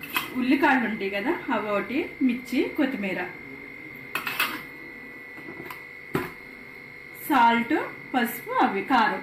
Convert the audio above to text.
ఉల్లికాళ్ళు ఉంటాయి కదా అవి ఒకటి మిర్చి కొత్తిమీర సాల్ట్ పసుపు అవి కారం